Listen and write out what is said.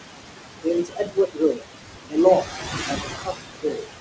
Prince Edward Road The Lawn and Cuff Road